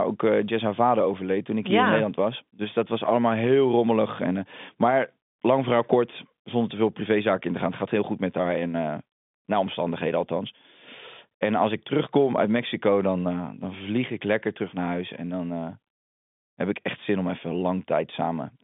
ook uh, Jess haar vader overleed toen ik hier in Nederland was. Dus dat was allemaal heel rommelig. En, maar lang verhaal kort, zonder te veel privézaken in te gaan. Het gaat heel goed met haar en naar omstandigheden althans. En als ik terugkom uit Mexico, dan, dan vlieg ik lekker terug naar huis. En dan heb ik echt zin om even lang tijd samen te